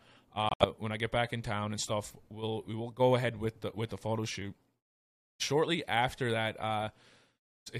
uh, when I get back in town and stuff, we'll, we will go ahead with the, with the photo shoot. Shortly after that, uh, it's